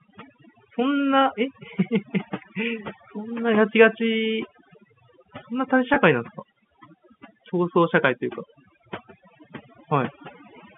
そんな、え そんなガチガチ、そんな縦社会なんですか競争社会というか。はい。